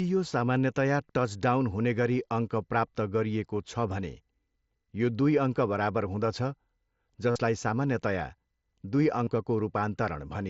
यो सामान्यतया टचडाउन हुने गरी अङ्क प्राप्त गरिएको छ भने यो दुई अङ्क बराबर हुँदछ जसलाई सामान्यतया दुई अङ्कको रूपान्तरण